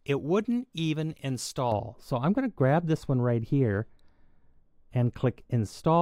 it wouldn't even install. So I'm going to grab this one right here and click Install